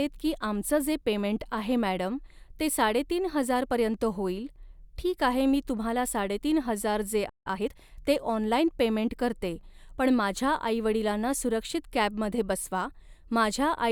की आमचं जे पेमेंट आहे मॅडम, ते साडेतीन हजारपर्यंत होईल, ठीक आहे मी तुम्हाला साडेतीन हजार जे आहेत ते ऑनलाईन पेमेंट करते पण माझ्या आईवडिलांना सुरक्षित कॅबमध्ये बसवा, माझ्या